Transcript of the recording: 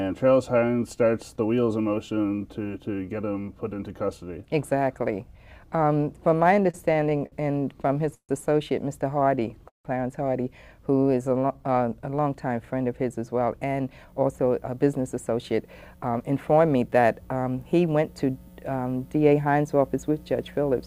Charles Hynes starts the wheels in motion to, to get him put into custody. Exactly. Um, from my understanding and from his associate, Mr. Hardy, Clarence Hardy, who is a, lo uh, a longtime friend of his as well, and also a business associate, um, informed me that um, he went to um, DA Hynes' office with Judge Phillips